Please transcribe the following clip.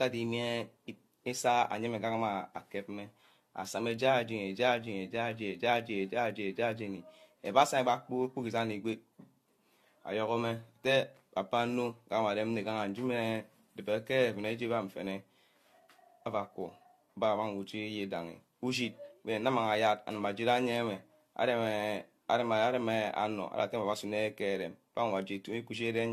adimeh isah ayemeh ngigama akep meh asemeh jan jeni, ja jeni, ja jeni, ja jeni. nua sameh gba kpor-kpork esen eque ayorgomeh atteh papa nno agama arem nne igaha njemeh adibor ke ouen eje wan mfene, aua ku gba mang wor ije ushi we nem-neh amang ayard nwi danghi we ren nne yeah areme anor wor asunor eren amang wor aje ke usunameh ewe, amang